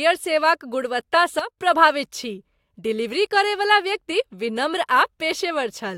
सेवाक गुणवत्तासँ प्रभावित छी। डिलीवरी करयवला व्यक्ति विनम्र आ पेशेवर छल।